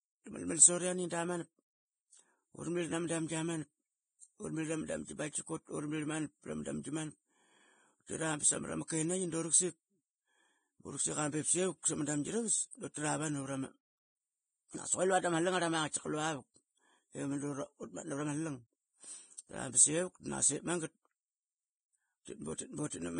da malmal soriane da manap ura marlir na ma damgi amanap ura marirla na ma damgi ba katkika ura marilr manap pra ma damgi manap ura marirla ba samra ma kenaiqi. Du raksik urak sik ba sevuk sap ma dangi ravas du tira vanu naqa sa lua dama slang arlam a lua vak l madu ratmatna pra ma slang utira ba sivuk. Di magat dutit butit butit nap